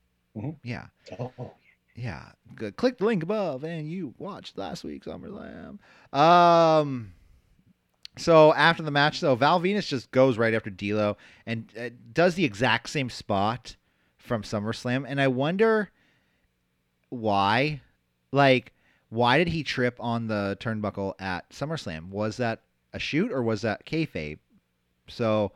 Mm-hmm. Yeah. Oh. Yeah. Good. Click the link above and you watched last week's SummerSlam. Um. So after the match, though, Val Venis just goes right after D'Lo and uh, does the exact same spot from SummerSlam, and I wonder why. Like, why did he trip on the turnbuckle at SummerSlam? Was that a shoot or was that kayfabe? So,